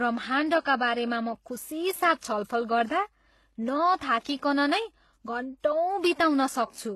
ब्रह्माण्डका बारेमा म खुसीसाथ छलफल गर्दा नथाकिकन नै घन्टौँ बिताउन सक्छु।